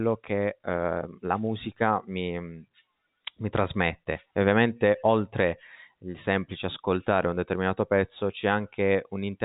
che eh, la musica mi mi trasmette. E ovviamente oltre il semplice ascoltare un determinato pezzo c'è anche un